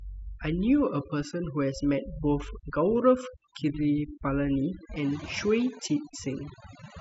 I knew A Person Who has Met Both Gaurav Kripalani and Shui Tit Sing